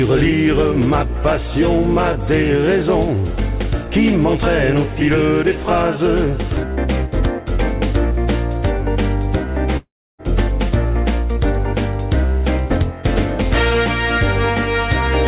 lire, ma passion, ma déraison, qui m'entraîne au fil des phrases